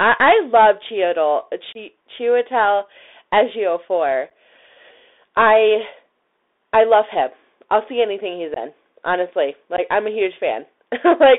I, I love Chiotel, Chi- Chiwetel Ejiofor I I love him. I'll see anything he's in. Honestly, like I'm a huge fan. like